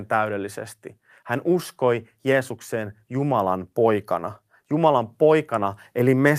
täydellisesti. Hän uskoi Jeesukseen Jumalan poikana. Jumalan poikana eli